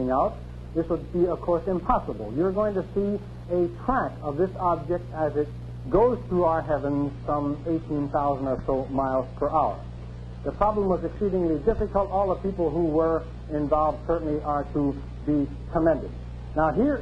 out. This would be, of course, impossible. You're going to see a track of this object as it goes through our heavens some 18,000 or so miles per hour. The problem was exceedingly difficult. All the people who were involved certainly are to be commended. Now here